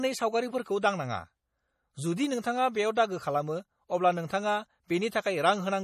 सावगारिफोरखौ दांनाङा। जुदि नोंथाङा बेयाव दागो खालामो, अब्ला नोंथाङा बेनि थाखाय रां